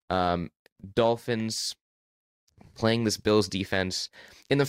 Um, Dolphins playing this Bills defense in the